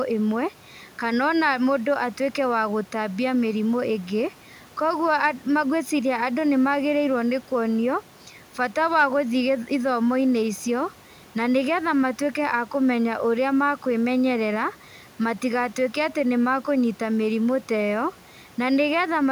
ĩmwe, kana ona mũndũ atuĩke wa gũtambia mĩrĩmũ ĩngĩ. Kũguo ngwĩciria andũ nĩ magĩrĩirwo nĩ kuonio, bata wa gũthi ithomo-inĩ icio, na nĩgetha matuĩke a kũmenya ũrĩa makwĩmenyerera, matigatuĩke atĩ nĩ makũnyita mĩrimũ ta ĩyo, na nĩgetha